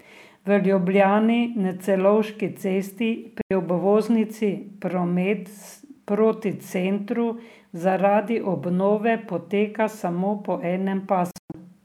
V Ljubljani na Celovški cesti obvoznici promet proti centru zaradi obnove poteka samo po enem pasu.